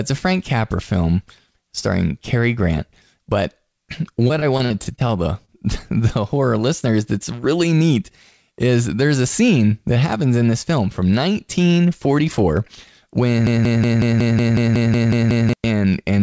it's a Frank Capra film starring Cary Grant. But what I wanted to tell the the horror listeners that's really neat is there's a scene that happens in this film from 1944 when and and